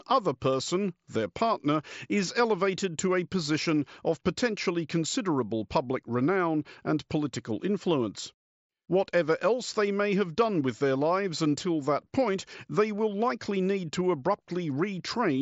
other person, their partner, is elevated to a position of potentially considerable public renown and political influence. Whatever else they may have done with their lives until that point, they will likely need to abruptly retrain,